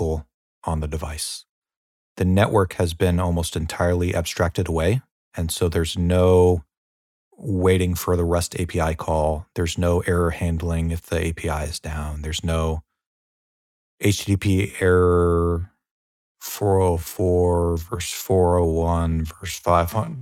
local on the device. The network has been almost entirely abstracted away. And so there's no waiting for the REST API call. There's no error handling if the API is down. There's no HTTP error 404 versus 401 versus 500.